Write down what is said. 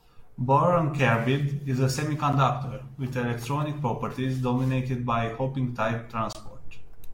Boron carbide is a semiconductor, with electronic properties dominated by hopping-type transport.